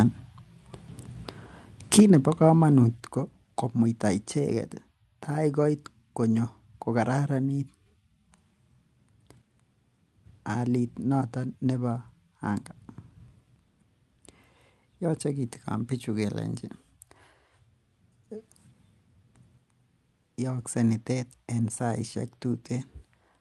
Kit nebo komonut kot komuita icheket tai koit konyo kokararanit alit noton nebo anga yoche kitigon bichu kelenji yookse nitet en saisiek tuten